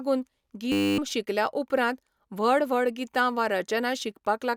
लागून गीथम शिकल्या उपरांत व्हड व्हड गितां वा रचना शिकपाक